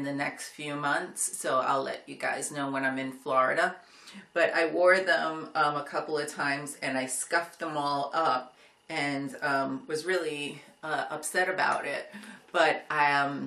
the next few months. So I'll let you guys know when I'm in Florida. But I wore them um, a couple of times and I scuffed them all up and um, was really uh, upset about it. But I, um,